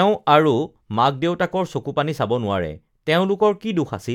আৰু মাক-দেউতাকৰ চকুপানী চাব নোৱাৰে: তেওঁলোকৰ কি দোষ আছিল?